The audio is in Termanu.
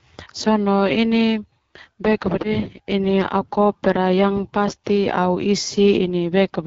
au koper au isi